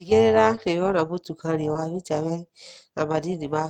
Tigĩrĩra nĩũrona mũtukanio wa bitamini na madini ma